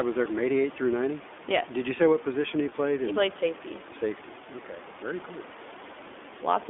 was there from 88 through 90? Yes. Did you say what position he played? In? He played safety. Safety. Okay. Very cool. Lots